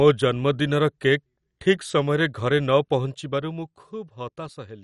ମୋ ଜନ୍ମଦିନର କେକ୍ ଠିକ୍ ସମୟରେ ଘରେ ନ ପହଞ୍ଚିବାରୁ ମୁଁ ଖୁବ୍ ହତାଶ ହେଲି।